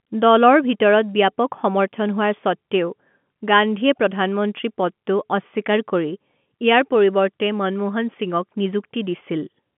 দলৰ ভিতৰত ব্যাপক সমৰ্থন হোৱাৰ স্বত্ত্বেও গান্ধীয়ে প্ৰধানমন্ত্ৰী পদটো অস্বীকাৰ কৰি ইয়াৰ পৰিৱৰ্তে মনমোহন সিঙক নিযুক্তি দিছিল।